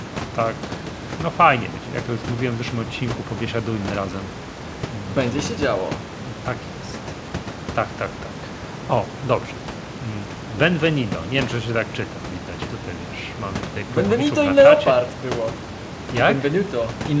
Tak, no fajnie będzie. Jak to już mówiłem w zeszłym odcinku, pobiesiadujmy razem. Mm, będzie się działo. Tak jest. Tak, tak, tak. O, dobrze. Mm, Benvenido. Nie wiem, czy się tak czyta. Widać tutaj, wiesz, mamy tutaj Benvenido i Leopard było. Jak? Benvenuto in